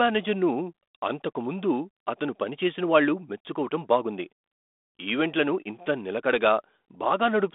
మేనేజర్ను అంతకు ముందు అతను పనిచేసిన వాళ్ళు మెచ్చుకోవటం బాగుంది. ఈవెంట్లను ఇంత నిలకడగా బాగా